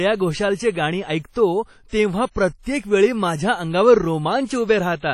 घोषालची गाणी ऐकतो, तेव्हा प्रत्येक वेळी माझ्या अंगावर रोमांच उभे राहतात.